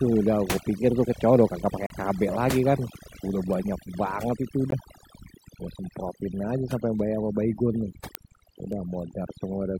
tuh udah gue pikir tuh kecoa gak pake kb lagi kan udah banyak banget itu dah gue semprotin aja sampai bayar sama bayi gue nih udah modar semua dah